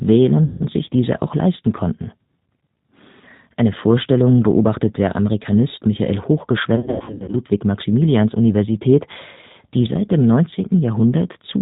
wählen und sich diese auch leisten konnten. Eine Vorstellung beobachtet der Amerikanist Michael Hochgeschwender von der Ludwig-Maximilians-Universität, die seit dem 19. Jahrhundert